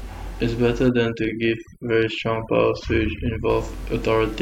it's better than to give very strong powers to each involved authority